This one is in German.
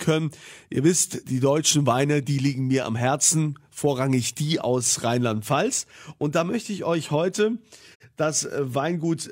können. Ihr wisst, die deutschen Weine, die liegen mir am Herzen, vorrangig die aus Rheinland-Pfalz. Und da möchte ich euch heute das äh, Weingut